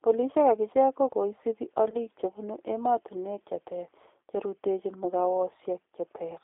Polisiek akicheek kogooisiibi oliik chebunu emotuweek cheter cherutechin mugaawosiek cheter.